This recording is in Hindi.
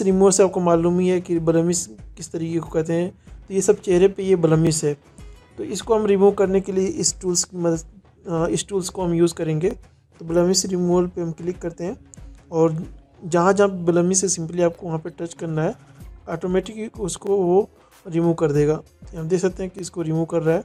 रिमूवर से आपको मालूम ही है कि ब्लमिस किस तरीके को कहते हैं तो ये सब चेहरे पे ये ब्लमिस है तो इसको हम रिमूव करने के लिए इस टूल्स की मदद इस टूल्स को हम यूज़ करेंगे तो ब्लमिस रिमूवल पे हम क्लिक करते हैं और जहाँ जहाँ ब्लमिस है सिंपली आपको वहाँ पे टच करना है ऑटोमेटिक उसको वो रिमूव कर देगा तो हम देख सकते हैं कि इसको रिमूव कर रहा है